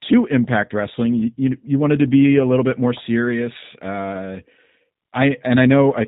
to Impact Wrestling, you you, you wanted to be a little bit more serious. Uh, I and I know I